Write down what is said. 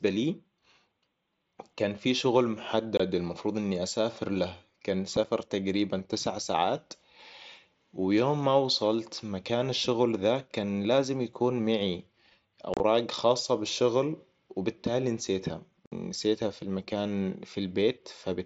لي. كان في شغل محدد المفروض إني أسافر له. كان سفر تقريباً تسع ساعات. ويوم ما وصلت مكان الشغل ذا كان لازم يكون معي اوراق خاصة بالشغل. وبالتالي نسيتها -نسيتها في المكان في البيت